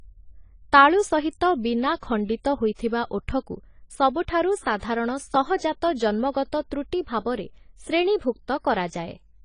ତାଳୁ ସହିତ ବିନା ଖଣ୍ଡିତ ହୋଇଥିବା ଓଠକୁ ସବୁଠାରୁ ସାଧାରଣ ସହଜାତ ଜନ୍ମଗତ ତ୍ରୁଟି ଭାବରେ ଶ୍ରେଣୀଭୁକ୍ତ କରାଯାଏ